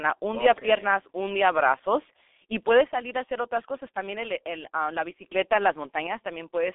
un día piernas, un día brazos y puedes salir a hacer otras cosas. También el, ah, la bicicleta en las montañas también puedes,